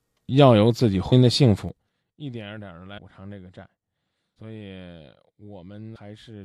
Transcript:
要由自己婚姻的幸福一点一点的来补偿这个债，所以我们还是